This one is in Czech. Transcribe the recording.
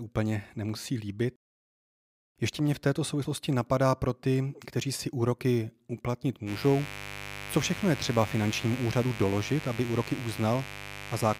úplně nemusí líbit. Ještě mě v této souvislosti napadá pro ty, kteří si úroky uplatnit můžou, co všechno je třeba finančnímu úřadu doložit, aby úroky uznal a základ